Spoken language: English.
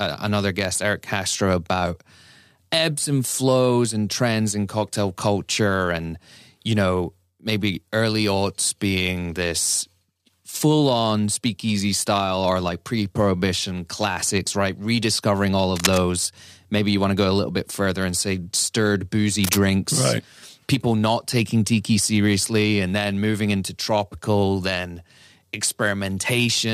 a, a, another guest, Eric Castro, about ebbs and flows and trends in cocktail culture, and you know maybe early aughts being this full on speakeasy style or like pre prohibition classics, right? Rediscovering all of those. Maybe you want to go a little bit further and say stirred boozy drinks. Right. People not taking tiki seriously and then moving into tropical, then experimentation,